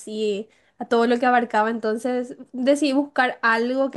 y a todo lo que abarcaba. Entonces decidí buscar algo que